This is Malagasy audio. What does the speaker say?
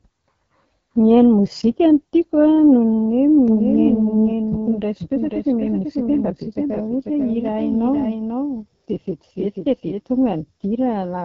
Mihaino mozika no tiako a noho ny hoe boky noraisim-peo, satria ilay mihaino mozika mba betsaka ohatra hoe hira hainao. Dia vetivetika dia tonga ny dia raha